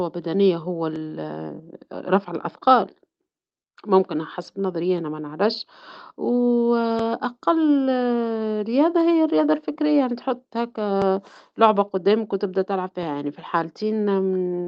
بدنية هو رفع الأثقال ، ممكن حسب نظري أنا منعرفش ، وأقل رياضة هي الرياضة الفكرية لي تحط هكا لعبة قدامك وتبدى تلعب فيها يعني في الحالتين